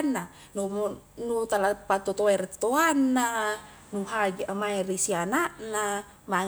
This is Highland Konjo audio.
lomo nu tala patoa-toai ri to toanna, nu haji a mae ri siana na, mange